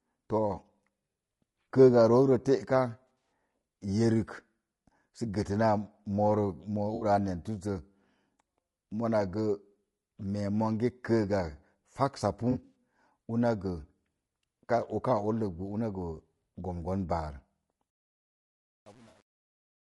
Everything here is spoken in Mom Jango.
too kəəgga rook rə teka yerək sə gətə naa morək moo ura a nentuz ze, mona ge mee monge kəəg ak. Paksa pu una gə ka ogka uulek gomb gonbar. A pana dp